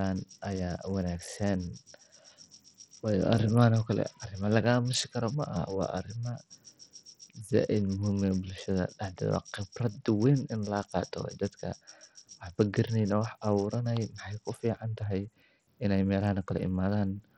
deegaanka, iyo